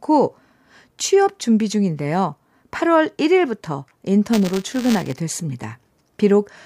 놓고 취업 준비 중인데요. 8월 1일부터 인턴으로 출근하게 됐습니다. 비록